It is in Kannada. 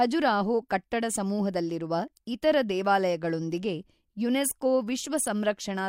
ಖಜುರಾಹೊ ಕಟ್ಟಡ ಸಮೂಹದಲ್ಲಿರುವ ಇತರ ದೇವಾಲಯಗಳೊಂದಿಗೆ ಯುನೆಸ್ಕೋ ವಿಶ್ವ ಸಂರಕ್ಷಣಾ